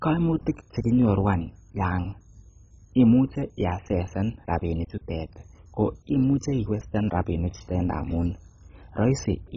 koimutik ch ekinyoru any, yonimuche iaccessen rabinchutet ko imuche iwasten rabinik chutet ndamun roisi